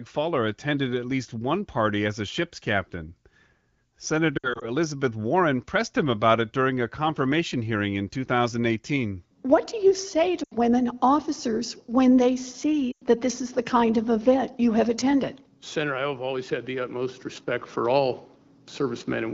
Faller attended at least one party as a ship's captain. Senator Elizabeth Warren pressed him about it during a confirmation hearing in 2018. What do you say to women officers when they see that this is the kind of event you have attended? Senator, I have always had the utmost respect for all servicemen and